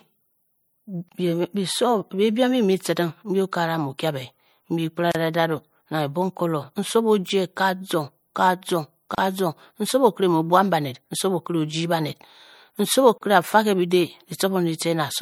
bǐ soh be biem mbi bi mu bi tci ding mbi okagara mu o-kia be, mbi kpra da dad e, Nang e bong koloh, Nsob o jie ke a zong, ke azong, ka azong Nsob okire mu o-buam baned, Nsob okire o-jii baned. Nsob okire a-fa ke bi deh di tci firinh di tce ne a-so